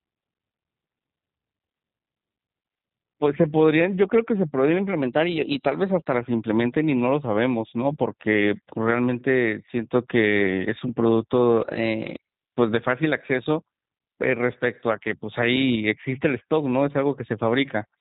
Pues se podrían, yo creo que se podrían implementar y, y tal vez hasta las implementen y no lo sabemos, ¿no? Porque pues, realmente siento que es un producto eh, pues de fácil acceso eh, respecto a que pues ahí existe el stock, ¿no? Es algo que se fabrica,